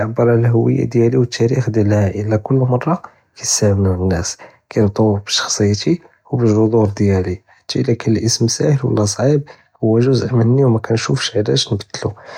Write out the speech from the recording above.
כיעבר עלא אלוהידה דיאלי ו תאריח דיאל אלאעילה כל מראה יסתעמלו נאס כירטבת בשחסיתי ובלג'זור דיאלי חתא אידה קאן אלאסם סאהל ולא סעיב הוא ג'וז מן וני ומכנשוףש עלאש נבדלו,